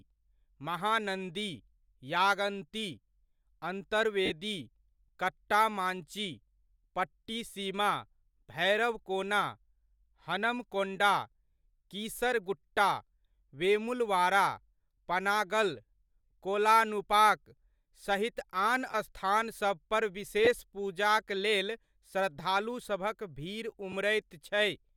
महानन्दी, यागन्ती, अन्तरवेदी, कट्टामांची, पट्टिसीमा, भैरवकोना, हनमकोंडा, कीसरागुट्टा, वेमुलवाड़ा, पनागल, कोलानुपाक सहित आन स्थानसभ पर विशेष पूजाक लेल श्रद्धालुसभक भीड़ उमड़ैत छै।